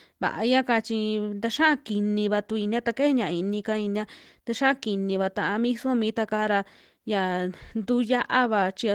vaiaka chi taxia kiniva tu inia ta keje ña'a iinika inia, taxia kiniva taa mismo mitua kaara yia tuyaava chiña